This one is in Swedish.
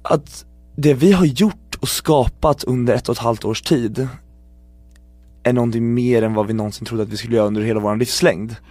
att det vi har gjort och skapat under ett och ett halvt års tid är någonting mer än vad vi någonsin trodde att vi skulle göra under hela vår livslängd.